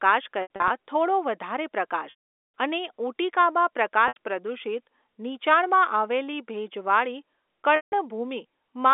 પ્રકાશ કરતાં, થોડો વધારે પ્રકાશ, અને ઉટિકામાં પ્રકાશ પ્રદૂષિત, નીચાણમાં આવેલી ભેજવાળી કળણભૂમિ